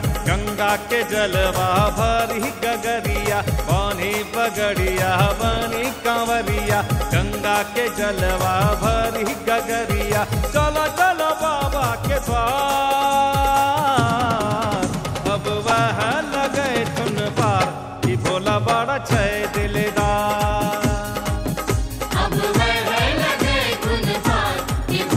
गंगा के जलवा भरी गगरिया बनी बगड़िया बनी कंवरिया गंगा के जलवा भरी गगरिया चलो चलो बाबा के द्वार